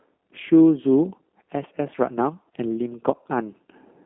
Zhu Xu S S Ratnam and Lim Kok Ann